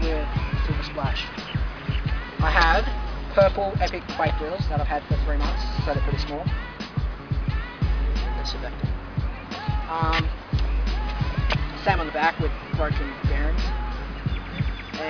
with Silver Splash. I have purple Epic Quake wheels that I've had for three months, so they're pretty small. Um, same on the back with broken bearings.